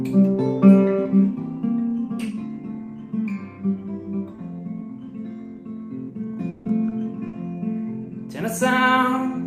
Tenor sounds